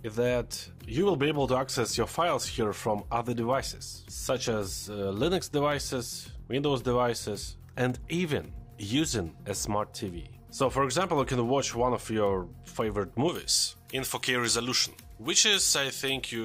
that you will be able to access your files here from other devices, such as uh, Linux devices, Windows devices, and even using a smart TV. So, for example, you can watch one of your favorite movies in 4K resolution, which is, I think you